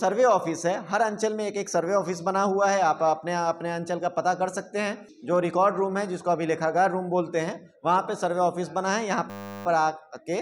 सर्वे office है हर अंचल में एक एक सर्वे ऑफिस बना हुआ है आप अपने अपने अंचल का पता कर सकते हैं जो रिकॉर्ड रूम है जिसको अभी लेखागार रूम बोलते हैं वहाँ पे सर्वे ऑफिस बना है यहाँ पर आके